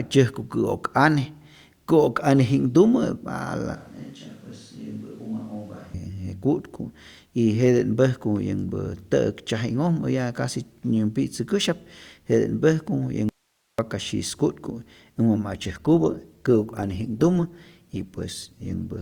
tzyäjku kä'ok'ane, kä'ok'aneji'nhtumä pp l mech pues yänhpä uma ompa je je ku'tku', y jete't mpäjku yänhpä tä'äk tzyaji'nhojmä ya casi nä pi'tzäkäsyap, jete't mpäjku yänhpä wakajs syis ku'tku, mama' tzyäjkupä kä'ok'aneji'nhtumä y pues yänhpä